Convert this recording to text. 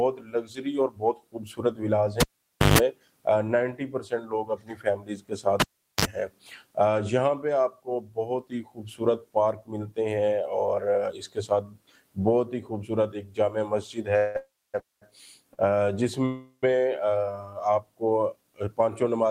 बहुत लग्जरी और बहुत खूबसूरत विलाज जिनमें 90 परसेंट लोग अपनी फैमिलीज के साथ हैं यहाँ पे आपको बहुत ही खूबसूरत पार्क मिलते हैं और इसके साथ बहुत ही खूबसूरत एक जाम मस्जिद है जिसमें आपको पांचों नमाजें